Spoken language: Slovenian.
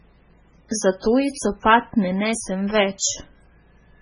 Zato ji copat ne nesem več.